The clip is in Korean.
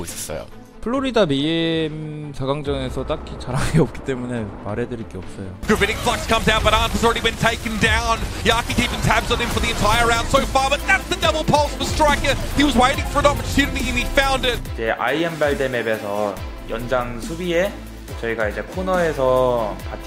있었어요. 플로리다 BM 4강전에서 딱히 자랑이 없기 때문에 말해드릴 게 없어요. Gravitic Flux comes out, but Arthur's already been taken down. Yaki keeping tabs on him for the entire round so far, but that's the double pulse for Striker. He was waiting for an opportunity and he found it. 이제 아이언발대 맵에서 연장 수비에 저희가 이제 코너에서